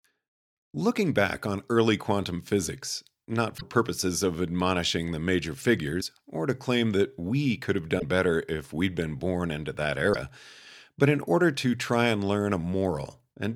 Looking back on early quantum physics, not purposes of admonishing the major figures, or to claim that we could have done better if we'd been born into that era, but in order to try and learn a moral and